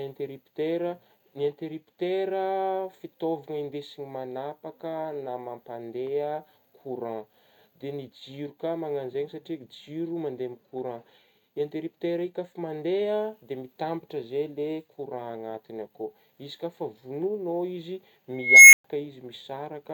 interiptera, ny interiptera fitaovagna indesigna mahapaka na mampandeha courant dia ny jiro ka managno zegny satria jiro mandeha aminah courant, interiptera io ka fa mandeha dia mitambatra zey ilay courant anatgny akao ,izy ka fa vonognao izy izy misaraka